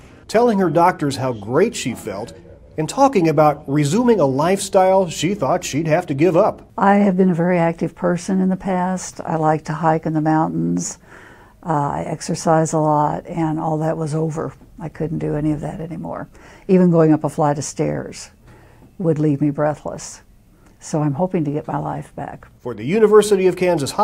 telling her doctors how great she felt and talking about resuming a lifestyle she thought she'd have to give up. I have been a very active person in the past. I like to hike in the mountains. Uh, I exercise a lot, and all that was over. I couldn't do any of that anymore. Even going up a flight of stairs would leave me breathless. So I'm hoping to get my life back. For the University of Kansas